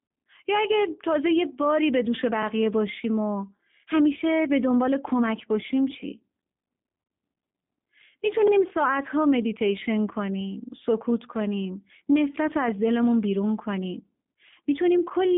یا اگه تازه یه باری به دوش بقیه باشیم و همیشه به دنبال کمک باشیم چی؟ میتونیم ساعتها مدیتیشن کنیم، سکوت کنیم، نفرت رو از دلمون بیرون کنیم. میتونیم کلی